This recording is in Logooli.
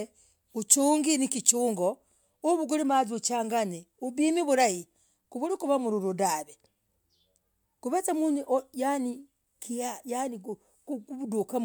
kuvita zuguzah zamadikuu. ganoo, zamadikuu ganoo